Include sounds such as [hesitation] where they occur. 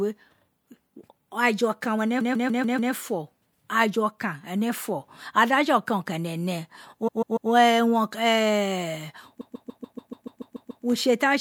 we afa okan wun ẹnẹ fọ aja okan wene fo olaja okan kẹrẹ ẹnẹ nẹ [hesitation] utse ta